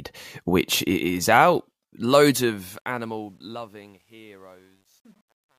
which is out. Loads of animal loving heroes have kind